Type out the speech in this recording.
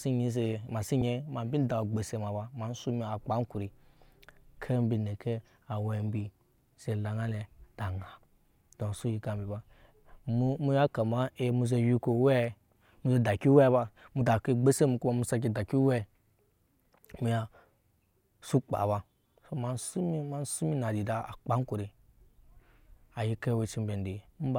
masi nyi ema min daa ogbose ma ba ema suŋ mbi akpaa akuri ker mbi neke awɛ embi a ze laŋa ale eda aŋa osu yike mbi a emu yakama muje yike owɛ muje daki owɛ ba mu saki ogbose mu mu kuma daki owe muya su kpaa ba so ama suŋ mi ma suŋ mi na adida akpaa ankuri a yike owɛci mbe ende emba